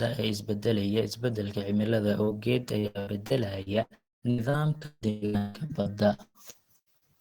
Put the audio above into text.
ee isbeddelaya isbeddelka cimilada awgeed ayaa beddelaya nidaamka deegaanka badda.